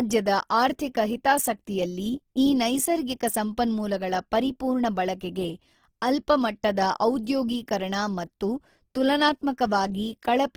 ರಾಜ್ಯದ ಆರ್ಥಿಕ ಹಿತಾಸಕ್ತಿಯಲ್ಲಿ ಈ ನೈಸರ್ಗಿಕ ಸಂಪನ್ಮೂಲಗಳ ಪರಿಪೂರ್ಣ ಬಳಕೆಗೆ ಅಲ್ಪಮಟ್ಟದ ಔದ್ಯೋಗೀಕರಣ ಮತ್ತು ತುಲನಾತ್ಮಕವಾಗಿ ಕಳಪೆ